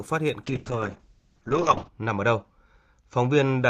phát hiện kịp thời? Lỗ hổng nằm ở đâu? Phóng viên Đài